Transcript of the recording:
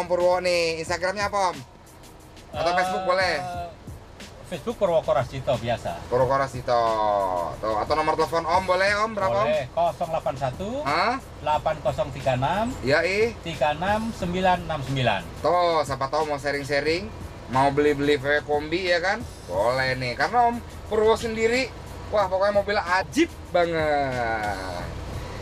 Om Purwo nih Instagramnya apa Om? atau eh, Facebook boleh Facebook Purwoko Rasito biasa Purwoko Rasito. Tuh, atau nomor telepon Om boleh Om berapa boleh. Om 081 Hah? 8036 ya ih 36969 tuh siapa tahu mau sharing-sharing mau beli-beli VW kombi ya kan boleh nih karena Om Purwo sendiri wah pokoknya mobil ajib banget